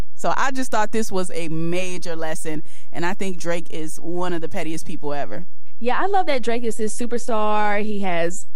So I just thought this was a major lesson. And I think Drake is one of the pettiest people ever. Yeah, I love that Drake is his superstar. He has